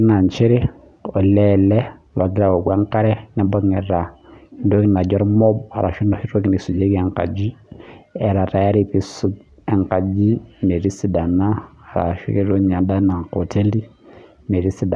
naa olee ele ogira awoki enkare netaa enoshi toki naisujiekie enkaji era tayari pee esuj enkaji metisidana ashu ketieu ena enkoteli metisidana